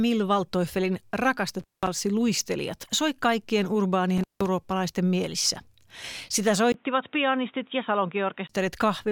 Emil Valtoifelin rakastettu valssi Luistelijat soi kaikkien urbaanien eurooppalaisten mielissä. Sitä soittivat pianistit ja salonkiorkesterit